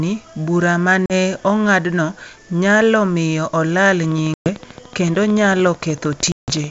bura ma ne ong'adno nyalo miyo olal nyinge, kendo nyalo ketho tije.